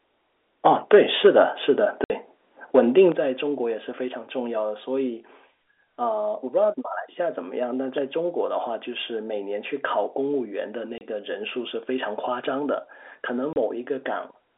哦，对，是的，是的，对，稳定在中国也是非常重要的，所以。啊，我不知道马来西亚怎么样，那在中国的话，就是每年去考公务员的那个人数是非常夸张的，可能某一个岗，